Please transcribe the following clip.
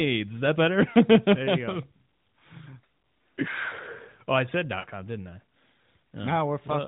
needs. Is that better? there you go. Oh, I said .com, didn't I? No, we're fucked